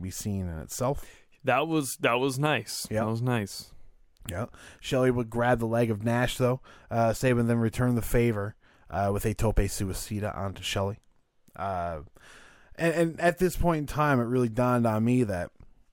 be seen in itself. That was that was nice. Yeah. That was nice. Yeah. Shelley would grab the leg of Nash, though. Uh, Sabin then returned the favor uh, with a tope suicida onto Shelley. Uh, and, and, at this point in time, it really dawned on me that